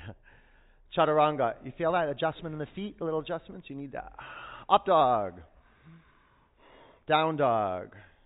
Chaturanga. You feel that adjustment in the feet, little adjustments? You need that. Up dog. Down dog.